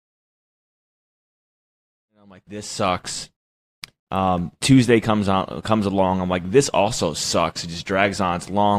Like after the weekend, Monday morning, I'm like, this sucks. Um, Tuesday comes on, comes along. I'm like, this also sucks. It just drags on. It's long,